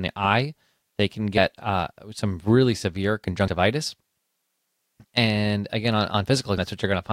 the eye, they can get uh, some really severe conjunctivitis. And again, on, on physical that's what you're going to